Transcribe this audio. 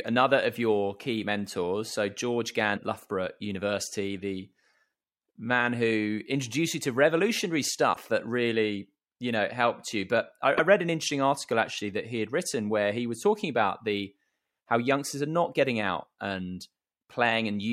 another of your key mentors. So, George Gandy at Loughborough University, the man who introduced you to revolutionary stuff that really, you know, helped you. But I, I, read an interesting article actually that he had written where he was talking about the how youngsters are not getting out and playing and